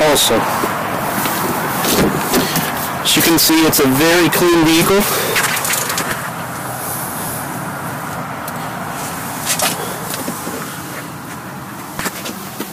also. As you can see, it's a very clean vehicle.